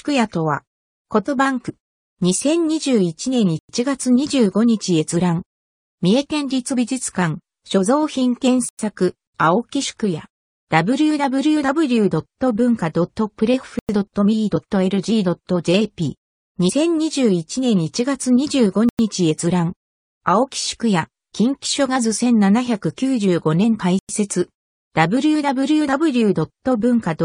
宿屋とは、コトバンク。2021年1月25日閲覧。三重県立美術館、所蔵品検索、青木宿屋。w w w 文化 n k a p r e f m e l g j p 2 0 2 1年1月25日閲覧。青木宿屋、近畿書画図1795年開設。w w w 文化 n k